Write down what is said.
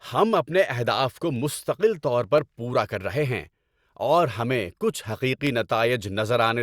ہم اپنے اہداف کو مستقل طور پر پورا کر رہے ہیں، اور ہمیں کچھ حقیقی نتائج نظر آنے